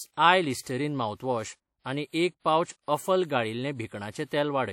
I Listerine mouthwash आनी एक pouch सफल गाळिल्लें भिकणाचें तेल वाडय.